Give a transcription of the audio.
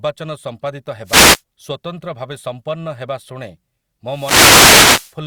ନିର୍ବାଚନ ସଂପାଦିତ ହେବା, ସ୍ୱତନ୍ତ୍ର ଭାବେ ସଂପନ୍ନ ହେବା ଶୁଣେ ମୋ ମନ ଗର୍ବରେ ଉତଫୁଲ୍ଲିତ